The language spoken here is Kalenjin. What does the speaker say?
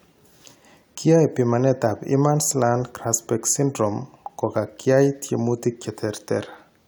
Kiyoe pimanetab Imerslund Grasbeck syndrome kokakwyai tyemutik cheterter